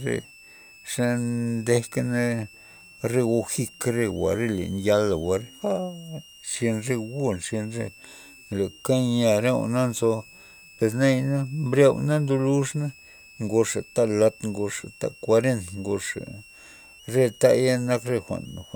re xa ndej kana re go jika jwa're len re ya la jwa're j nxyen re go nxyen re leka yea re jwa'na nzo pues nayana bre jwa'na ndo luxna ngoxa ta'lat ngoxa ta' kauret ngoxa re ta' ya re jwa'n-